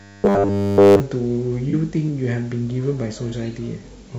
what label do you think you have been given by society oh